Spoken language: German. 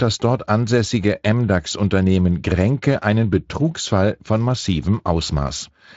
das dort ansässige MDAX-Unternehmen Grenke einen Betrugsfall von massivem Ausmaß.